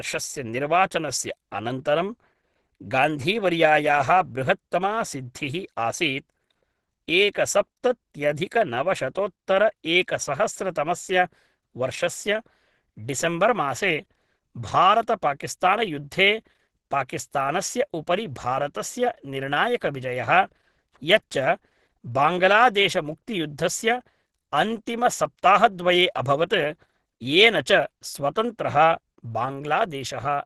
वर्षस्य निर्वाचनस्य अनन्तरं गान्धीवर्यायाः बृहत्तमा सिद्धिः आसीत् एकसप्तत्यधिकनवशतोत्तरएकसहस्रतमस्य वर्षस्य डिसेम्बर् मासे भारतपाकिस्तानयुद्धे पाकिस्तानस्य उपरि भारतस्य निर्णायकविजयः, यच्च बाङ्गलादेशमुक्तियुद्धस्य अन्तिमसप्ताहद्वये अभवत्, येन च स्वतन्त्रः बाङ्ग्लादेशः